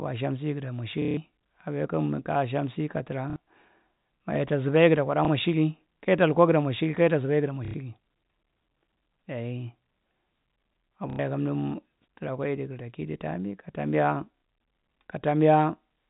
ashamsi gida mmwa shiri aɓwa hiya ka askam si katira maya ta zubaye gida kwadaaa mwa shiri keyeta luka giɗɗa mwa shiri kayeta zuba ye guda mwa shiri dayi aɓwaliya kandu trakwa idi gida kidu tambi katambiya